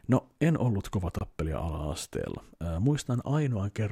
No, en ollut kova tappelia ala-asteella. Muistan ainoan kerran,